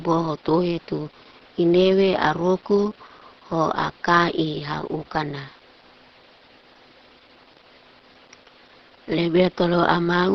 aliboho tohetu. Inewe aroko hoa kai haukana. lebetolo